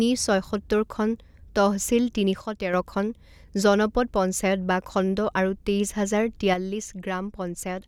ছয়সত্তৰখন তহচিল তিনি শ তেৰখন জনপদ পঞ্চায়ত বা খণ্ড আৰু তেইছ হাজাৰ তিয়াল্লিছ গ্ৰাম পঞ্চায়ত